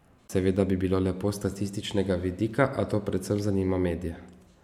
Seveda bi bilo lepo s statističnega vidika, a to predvsem zanima medije.